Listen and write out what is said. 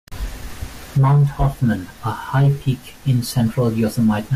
Mount Hoffmann, a high peak in central Yosemite